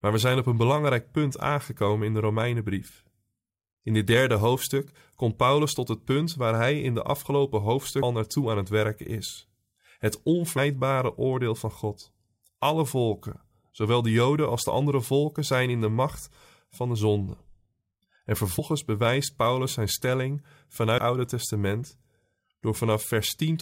Maar we zijn op een belangrijk punt aangekomen in de Romeinenbrief. In dit derde hoofdstuk komt Paulus tot het punt waar hij in de afgelopen hoofdstukken al naartoe aan het werken is: het onvermijdbare oordeel van God. Alle volken, zowel de Joden als de andere volken, zijn in de macht van de zonde. En vervolgens bewijst Paulus zijn stelling vanuit Oude Testament door vanaf vers 10